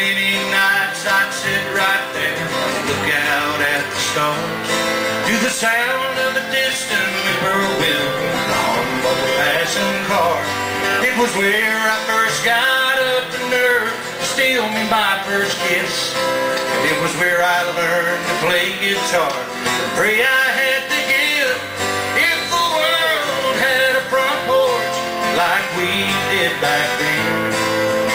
many nights I'd sit right there and look out at the stars. To the sound of a distant whirlwind Long of a passing car It was where I first got up the nerve To steal me my first kiss And it was where I learned to play guitar Pray I had to give. If the world had a front porch Like we did back then